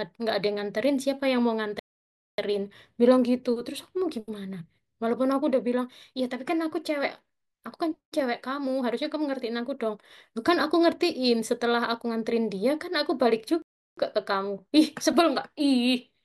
nggak ada yang nganterin, siapa yang mau nganterin? Bilang gitu. Terus aku mau gimana? Walaupun aku udah bilang, ya tapi kan aku cewek, aku kan cewek kamu, harusnya kamu ngertiin aku dong. Bukan aku ngertiin, setelah aku nganterin dia, kan aku balik juga ke kamu. Ih, sebel nggak? Ih,